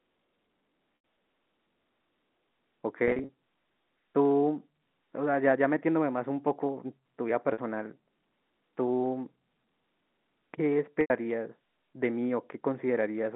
Ok, tú, o sea, ya, ya metiéndome más un poco en tu vida personal, ¿tú qué esperarías de mí o qué considerarías